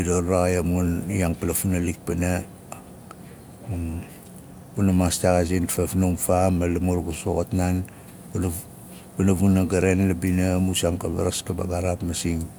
dador guna maas lexaazing fafnum faa ma la mur gu soxot maam wana (unitelligible) pana vunaga vaain la ving a mu saan ka caras ka vbaagaraap masing